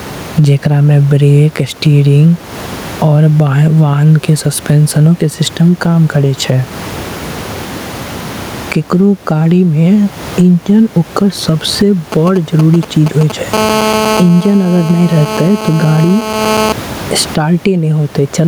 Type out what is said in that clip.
जेकरा में brake. Steering और वाहन के सिस्टम काम करे छे केकरो। गाड़ी में इंजन ओकर बढ़ जरूरी चीज़ होई छे। इंजन अगर नई होईते त गाड़ी स्टार्ट नई